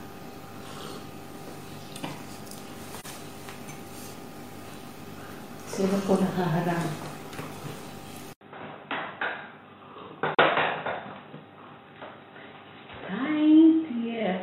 Guarda. Stai here.